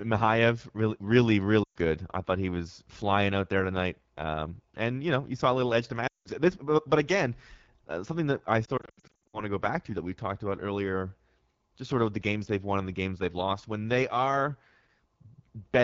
Mikheyev really really really good. I thought he was flying out there tonight. Um, and you know you saw a little edge to Matthews. This but, but again. Uh, something that I sort of want to go back to that we talked about earlier, just sort of the games they've won and the games they've lost. When they are